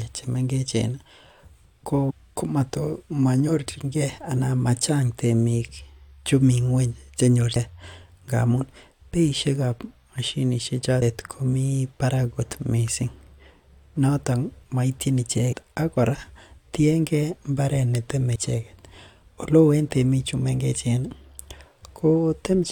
chemengechen ko komonyorchingen anan machang' temik chumi nyweny chenyorchingen ngamun beisiek ab mashinisiek chotet komi barak kot missing noton moityin icheget ak kora tiengen mbaret neteme icheget, oleo en temichumengechen ii ko